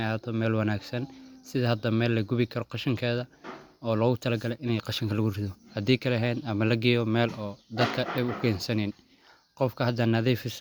aay ahaato meel wanagsan sidha hada meel lagubi karo qashinkeeda oo loogu tala gale in qashinka lagu rido hadii kale lageeyo meel oo dad aay dib ukeensaneynin, qofka hada nadiifis